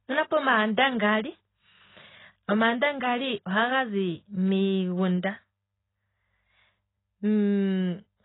otuna po omaandangali, omaandangali oha gazi miigunda,